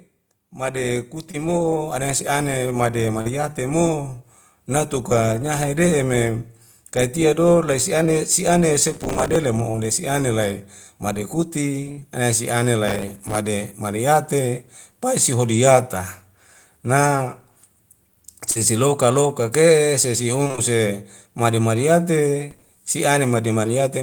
made kutimo'o ade yang si'ane made made yate mo nautuka nyahede'e meum kaitia do laisiane si'ane sepu madele maono desi ane lae madekuti ana si'ane lae made yate pai sihodiyata na sensi loka loka ke sesihunu se made madeyate sia'ane made mariate